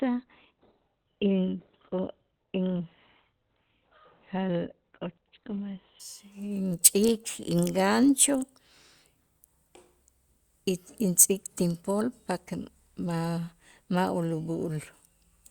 inko in jal koch como es inchik ingancho y intz'ik tinpol paque ma' ma' ulub'ul.